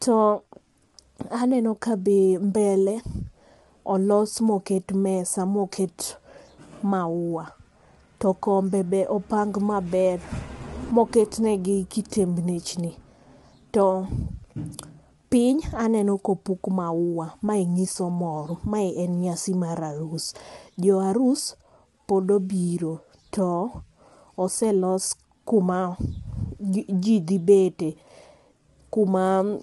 to aneno ka be mbele olos moket mesa moket maua. To kombe be opang maber moketnegi kitembnechni. To piny aneno kopuk maua mae nyiso mor mae en nyasi mar arus. Joarus pod obiro to oselos kuma ji ji dhi bete kuma